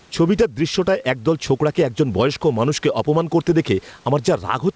ছবিটার দৃশ্যটায় একদল ছোকরাকে একজন বয়স্ক মানুষকে অপমান করতে দেখে আমার যা রাগ